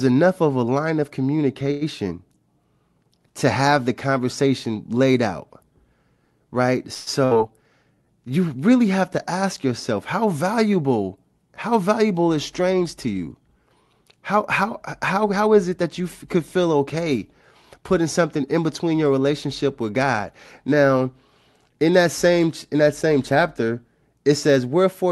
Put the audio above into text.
enough of a line of communication to have the conversation laid out, right? So you really have to ask yourself how valuable, how valuable is strange to you? How, how, how, how is it that you f- could feel okay putting something in between your relationship with God? Now, in that same in that same chapter, it says, Wherefore